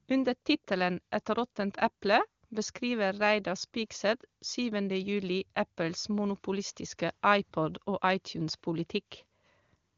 Under tittelen «Et råttent eple» beskriver Reidar Spigseth 7. juli Apples monopolistiske iPod- og iTunes-politikk.